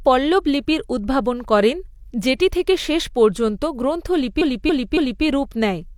পল্লব লিপির উদ্ভাবন করেন, যেটি থেকে শেষ পর্যন্ত গ্রন্থ লিপি রূপ নেয়।